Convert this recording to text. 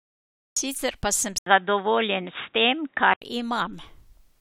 Sicer pa sem zadovoljen s tem, kar imam.